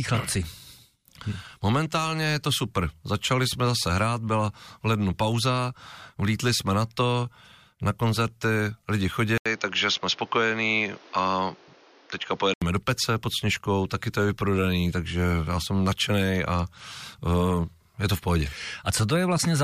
chlapci? Momentálně je to super. Začali jsme zase hrát, byla v lednu pauza, vlítli jsme na to, na koncerty lidi chodějí, takže jsme spokojení a teďka pojedeme do Pece pod Sněžkou, taky to je vyprodaný, takže já jsem nadšený a uh, je to v pohodě. A co to je vlastně za